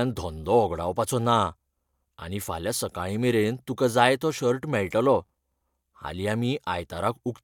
धंदो होगडावपाचो ना आनी फाल्यां सकाळीमेरेन तुका जाय तो शर्ट मेळटलो. हालीं आमी आयताराक उकते